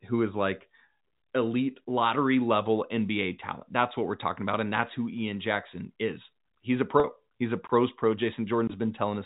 who is like elite lottery level NBA talent. That's what we're talking about. And that's who Ian Jackson is. He's a pro. He's a pro's pro. Jason Jordan's been telling us